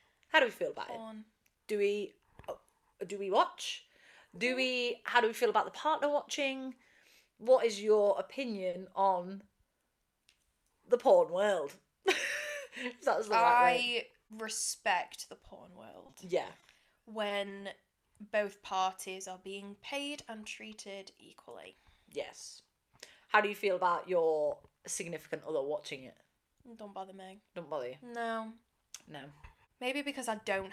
How do we feel about porn. it? Do we oh, do we watch? Do we how do we feel about the partner watching? What is your opinion on the porn world? was the I respect the porn world. Yeah. When both parties are being paid and treated equally. Yes. How do you feel about your significant other watching it? Don't bother me. Don't bother you. No. No. Maybe because I don't